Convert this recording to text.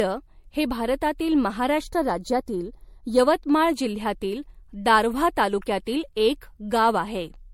हे भारतातील महाराष्ट्र राज्यातील यवतमाळ जिल्ह्यातील दारव्हा तालुक्यातील एक गाव आहे.